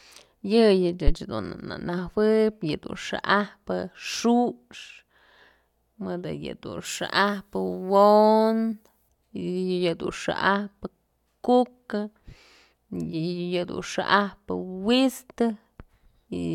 Yëyëch ëch dun na najuëb yëdun xa'axpë xu'ux, mëdë yëdun xa'ajpë wo'on, yëdun xa'ajpë kuka, yëdun xa'ajpë wistë,